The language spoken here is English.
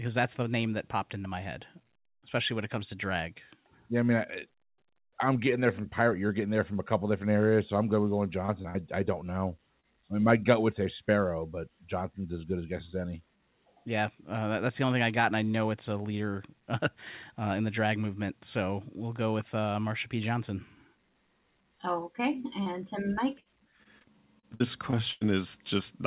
because that's the name that popped into my head, especially when it comes to drag. Yeah, I mean, I, am getting there from pirate. You're getting there from a couple different areas, so I'm going to go Johnson. I I don't know. I mean, my gut would say Sparrow, but Johnson's as good as guess as any yeah, uh, that, that's the only thing I got, and I know it's a leader uh, in the drag movement. So we'll go with uh, Marsha P. Johnson. Okay, and Tim Mike. This question is just